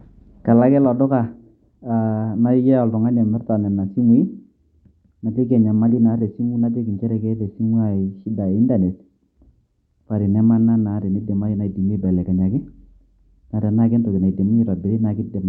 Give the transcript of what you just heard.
Kalo ake ilo duka, nayiaya oltung'ani omirta nena simui, najoki enyamali naata esimu, najoki njere keeta esimu ai shida e Internet ,pa tenemana naa teneidimayu naidimi aibelekenyaki. Na tenaa kentoki naidimi aitobira na keidim